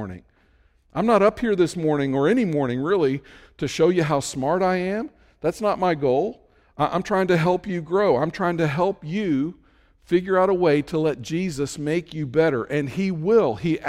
morning. I'm not up here this morning or any morning really to show you how smart I am. That's not my goal. I'm trying to help you grow. I'm trying to help you figure out a way to let Jesus make you better. And He will. He